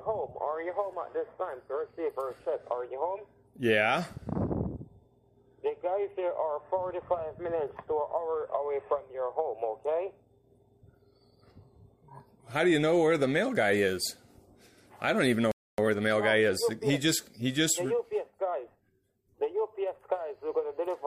home? Are you home at this time to receive check? Are you home? Yeah. The guys there are 45 minutes to an hour away from your home, okay? how do you know where the mail guy is? I don't even know where the mail guy is. UPS. He just he just. The UPS guys, the UPS guys who are going to deliver